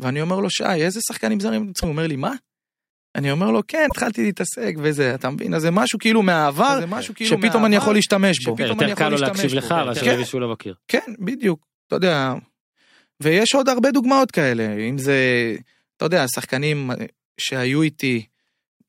ואני אומר לו, שי, איזה שחקנים זרים צריכים? הוא אומר לי, מה? אני אומר לו, כן, התחלתי להתעסק וזה, אתה מבין? אז זה משהו כאילו מהעבר, כן. שפתאום אני יכול להשתמש בו. כן, יותר קל לו להקשיב לך, מאשר כן, שהוא לא מכיר. כן, בדיוק, אתה יודע. ויש עוד הרבה דוגמאות כאלה, אם זה, אתה יודע, שחקנים שהיו איתי,